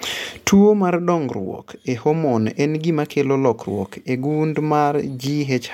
Tuwo mar dongruok e homon en gima kelo lokruok e gund mar GHR.